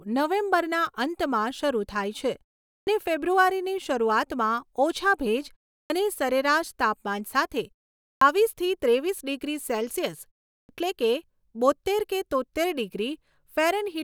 નવેમ્બરના અંતમાં શરૂ થાય છે અને ફેબ્રુઆરીની શરૂઆતમાં ઓછા ભેજ અને સરેરાશ તાપમાન સાથે બાવીસથી ત્રેવીસ ડિગ્રી સેલ્સિયસ એટલે કે બોત્તેર કે તોત્તેર ડિગ્રી ફેરનહીટની